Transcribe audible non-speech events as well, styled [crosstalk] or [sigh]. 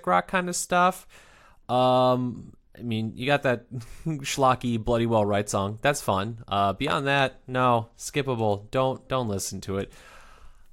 rock kind of stuff. Um, I mean, you got that [laughs] schlocky bloody well right song. That's fun. Uh, beyond that, no, skippable. Don't don't listen to it.